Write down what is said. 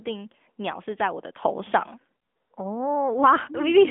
定鸟是在我的头上。哦，哇，Vivi 的